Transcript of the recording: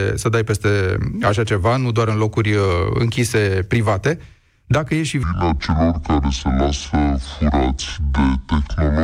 să dai peste așa ceva, nu doar în locuri uh, închise private, dacă e și vina celor care se lasă furați de